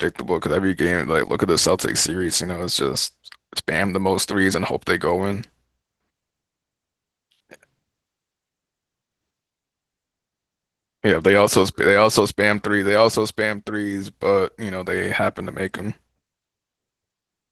predictable because every game, like look at the Celtics series, you know, it's just spam the most threes and hope they go in. Yeah, they also sp- they also spam three, they also spam threes, but you know, they happen to make them.